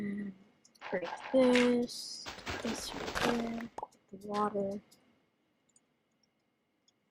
And break this, this right there, the water.